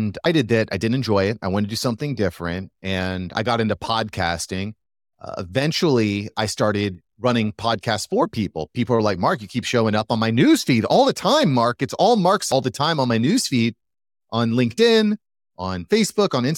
decided that i didn't enjoy it i wanted to do something different and i got into podcasting uh, eventually i started running podcasts for people people are like mark you keep showing up on my news feed all the time mark it's all mark all the time on my news feed on linkedin on facebook on